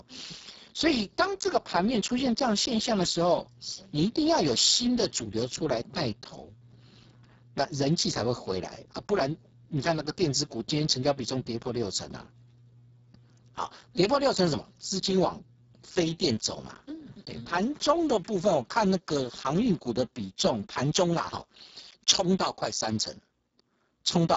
所以当这个盘面出现这样现象的时候，你一定要有新的主流出来带头，那人气才会回来啊，不然。你看那个电子股今天成交比重跌破六成啊，好，跌破六成什么？资金往飞电走嘛。对，盘中的部分，我看那个航运股的比重盘中啦哈，冲到快三成，冲到